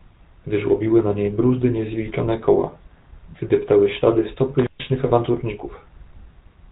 "Wyżłobiły na niej bruzdy niezliczone koła, wydeptały ślady stopy licznych awanturników."